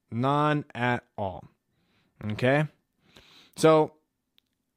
None at all. Okay. So,